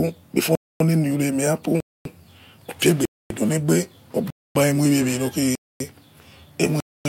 before lare mai happen ofi egbe degbe ogba huewe